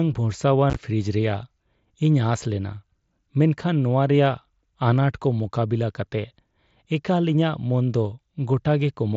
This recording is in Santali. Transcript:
ᱵᱷᱚᱨᱚᱥᱟᱣᱟᱱ ᱯᱷᱨᱤᱡᱽ ᱨᱮᱭᱟᱜ ᱤᱧ ᱟᱥ ᱞᱮᱱᱟ ᱢᱮᱱᱠᱷᱟᱱ ᱱᱚᱣᱟ ᱨᱮᱭᱟᱜ ᱟᱱᱟᱴ ᱠᱚ ᱢᱳᱠᱟᱵᱤᱞᱟ. ᱠᱟᱛᱮ ᱮᱠᱟᱞ ᱤᱧᱟᱹᱜ ᱢᱚᱱ ᱫᱚ ᱜᱚᱴᱟ ᱜᱮ ᱠᱚᱢᱚᱜ